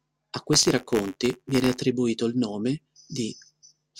A questi racconti viene attribuito il nome di